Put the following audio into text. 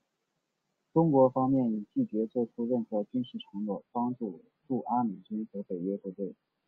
中国方面已拒绝做出任何军事承诺帮助驻阿美军和北约部队。